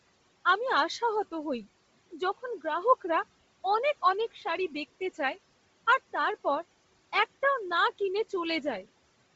আমি আশাহত হই যখন গ্রাহকরা অনেক অনেক শাড়ি দেখতে চায় আর তারপর একটাও না কিনে চলে যায়।